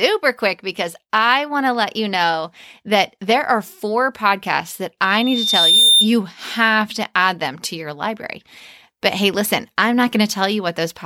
super quick because I want to let you know that there are four podcasts that I need to tell you you have to add them to your library. But hey, listen, I'm not going to tell you what those